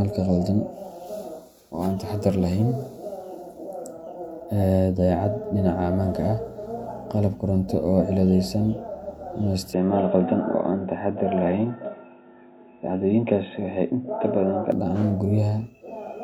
khaldan oo aan taxaddar lahayn. Dhacdooyinkaas waxay inta badan ka dhacaan guryaha,